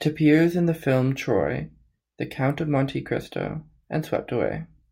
appears in the films "Troy", "The Count Of Monte Cristo" and "Swept Away".